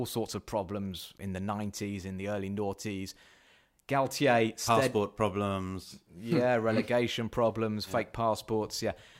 sorts of problems in the '90s, in the early noughties. Galtier, passport problems, yeah, relegation problems, yeah. fake passports, yeah.